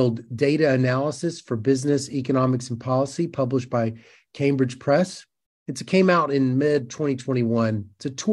Data Analysis for Business, Economics, and Policy, published by Cambridge Press. It came out in mid 2021. It's a tour